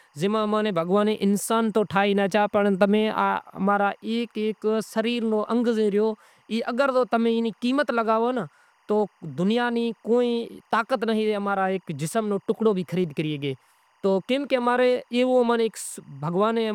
زے ماں امیں انسان تو ٹھائی لاشیا پر امیں امارا ایک ایک سریر نو انگ ریو ای رو اگر قیمت لگائو تو دنیا نی طاقت نتھی کہ اماں رے جسم نو ہیک ٹکڑو بھی خرید کرے شگیں۔ منجاں موہر تو سینکل نتھی تو پندھ